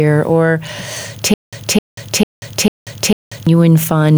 or take genuine fun